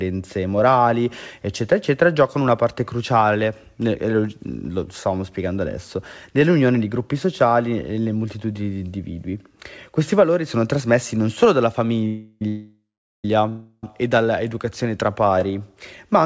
credenze morali, eccetera, eccetera, giocano una parte cruciale, lo stavamo spiegando adesso, nell'unione di gruppi sociali e nelle moltitudini di individui. Questi valori sono trasmessi non solo dalla famiglia e dall'educazione tra pari, ma